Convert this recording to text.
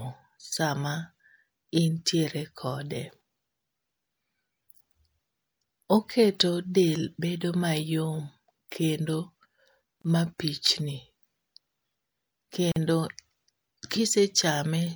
sama intiere kode. Oketo del bedo mayom kendo mapichni, kendo kisechame